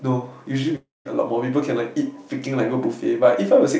no usually a lot while people can like eat picking like go buffet but eat five or six